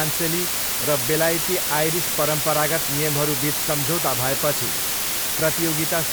फ्रान्सेली र बेलायती आयरिस परम्परागत नियमहरू बिच सम्झौता भएपछि प्रतियोगिता